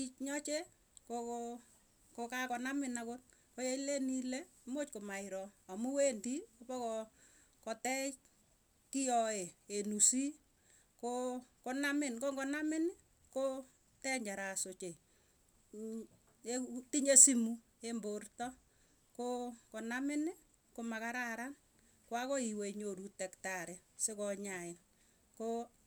inyachee koo kokakonamin akot, ko yeilen ile muuch komairoo amuu wendii pokoo teech kiyoe en usii, koo konamin ko ngonaminii koo dangerous ochei ko tinye sumu eng porto, koo ngonaminii komakararan koo agoi iwee inyoru daktarii koo